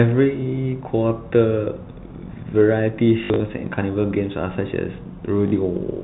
every quarter variety shows and carnival games are such as rodeo